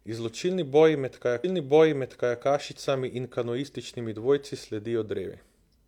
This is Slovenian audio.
Izločilni boji med kajakašicami in kanuističnimi dvojci sledijo drevi.